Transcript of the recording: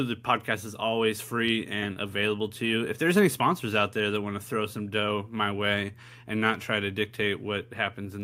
The podcast is always free and available to you. If there's any sponsors out there that want to throw some dough my way and not try to dictate what happens in